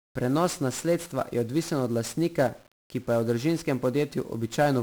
Prenos nasledstva je odvisen od lastnika, ki pa je v družinskem podjetju običajno